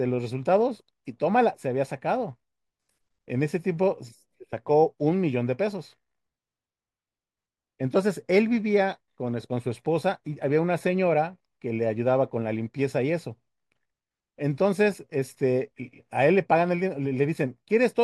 los resultados y tómala, se había sacado. En ese tiempo s- sacó un millón de pesos. Entonces, él vivía con, es- con su esposa y había una señora que le ayudaba con la limpieza y eso. Entonces, este, y a él le pagan el dinero, le, le dicen, ¿quieres todo